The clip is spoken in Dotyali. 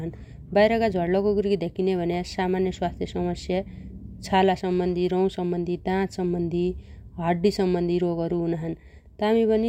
। बाइरा कुकुरगी धेक्कीन्या भन्या सामान्य स्वास्थ्य समस्या छालासम्बन्धि, रौ‌सम्बन्धि, दाँतसम्बन्धि, हाड्डीसम्बन्धी रोगहरु हुनाछन् । तामिबनी